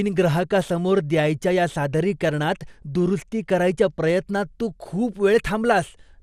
ग्राहकासमोर द्यायच्या या सादरीकरणात दुरुस्ती करायच्या प्रयत्नात तू खूप वेळ थांबलास.